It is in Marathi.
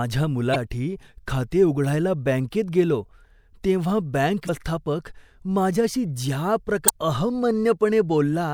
माझ्या मुलासाठी खाते उघडायला बँकेत गेलो तेव्हा बँक व्यवस्थापक माझ्याशी ज्याप्रकारे अहंमन्यपणे बोलला